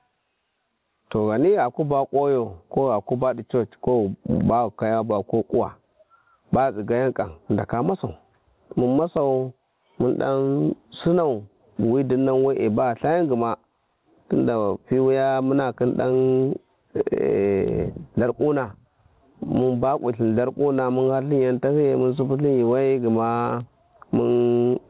﻿To ghani gha ku ba kuwayo gha ba adi church ko gha ba ghi kwaya ba ko kuwa ba ghi tsigayan Kam ghi ndaka masau mun masau mun dan Sinau di wi din nan we`e ba ghi thayan gma tunda fiwiya muna khin dan ch-Charkuna mun ba kawi lthin Charkuna mun halthın yan tahyiyai mun sipyilthin yuuwai gma mun